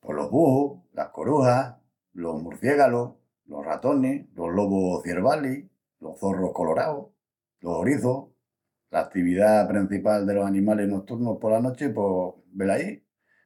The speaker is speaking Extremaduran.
Pos los buhus, las corujas, los murciégalus, los ratonis, los lobus ciervalis, los zorrus coloraus, los orizus. La atividá prencipal delos animalis noturnus pola nochi pos... velaí,